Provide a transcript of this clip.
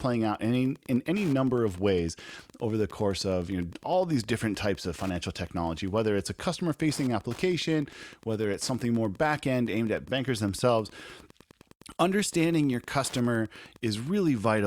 playing out in, in any number of ways over the course of you know all these different types of financial technology whether it's a customer facing application whether it's something more back end aimed at bankers themselves Understanding your customer is really vital.